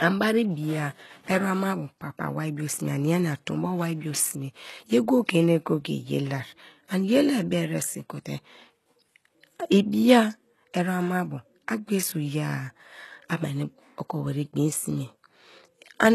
An bari biya eremmabo pa pa waribo sme ania nia tombo waribo sme ye go- go-e go- go-e ye lar ani ye lar be eresi gote ibia eremmabo a gbeeso ye-a a meni oko weri gbei sme,